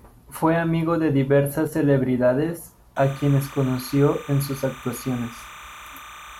Fue amigo de diversas celebridades, a quienes conoció en sus actuaciones.